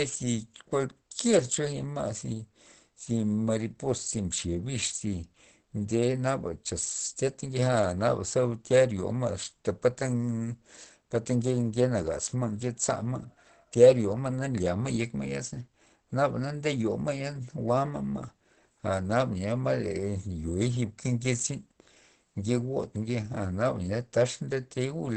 dezi kualkier cho zi ma' zi maripoz zi mxia bix nde naba anta chaz teyia naba tyo ma' asta pata nke nagaz ma' nke za ma' tya nryo ma' yaza nde yu ma'ze jwa'ma' ma' a naba nya yoizipka nke zyn nke god nke a naba nya taxa lya thi